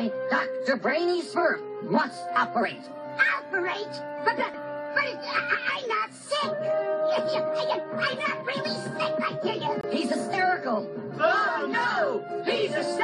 Dr. Brainy Smurf, must operate. Operate? But, but, but I'm not sick. I'm not really sick, I tell you. He's hysterical. Oh, no! He's